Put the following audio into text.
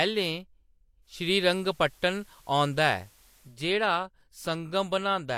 पैह्‌‌‌लें श्रीरंगपटन औंदा ऐ, जेह्‌‌ड़ा संगम बनांदा